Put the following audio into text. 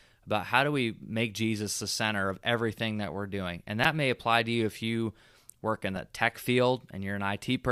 about how do we make Jesus the center of everything that we're doing. And that may apply to you if you work in the tech field and you're an IT